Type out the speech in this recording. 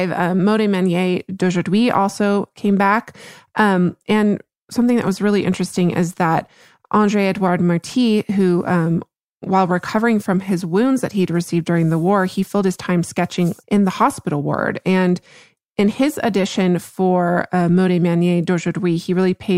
Uh, Mode Meunier d'aujourd'hui also came back. Um, and something that was really interesting is that Andre Edouard Marty, who um, while recovering from his wounds that he'd received during the war, he filled his time sketching in the hospital ward. And in his edition for uh, Mode Manier d'aujourd'hui, he really pays